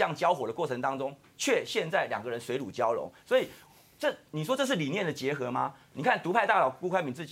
样交火的过程当中，却现在两个人水乳交融。所以，这你说这是理念的结合吗？你看独派大佬顾宽敏自己